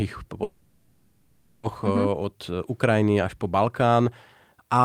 mnohých štátoch mm-hmm. uh, od Ukrajiny až po Balkán. A